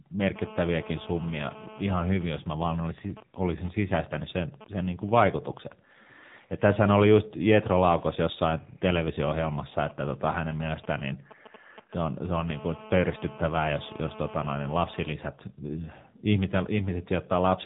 merkittäviäkin summia ihan hyvin, jos mä vaan olisin, olisin sisäistänyt sen, sen niin kuin vaikutuksen. Ja tässä oli just Jetro Laukos jossain televisio-ohjelmassa, että tota, hänen mielestään niin – se on, se on niin kuin pöyristyttävää, jos, jos tota noin, niin lapsilisät, ihmiset, ihmiset sijoittaa